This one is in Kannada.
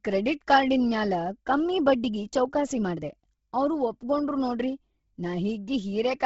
ಕ್ರೆಡಿಟ್‌ ಕಾರ್ಡಿನ್‌ ಮ್ಯಾಲ ಕಮ್ಮಿ ಬಡ್ಡಿಗಿ ಚೌಕಾಸಿ ಮಾಡ್ದೆ, ಅವ್ರು ಒಪಗೊಂಡ್ರು ನೋಡ್ರಿ, ನಾ ಹಿಗ್ಗಿ ಹೀರಿಕಾಯಿ